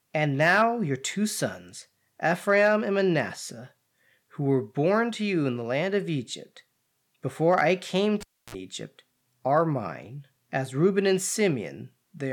And now your two sons, Ephraim and Manasseh, who were born to you in the land of Egypt, before I came Egypt, are mine. As Reuben and Simeon, they